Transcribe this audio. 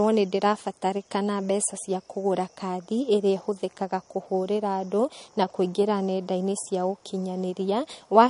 nĩ ndĩrabatarĩkana mbeca cia kũgũra kandi ĩrĩa ĩhũthĩkaga kũhũrĩra andũ, na kũingĩra nendainĩ cia ũkinyanĩrĩa. Wa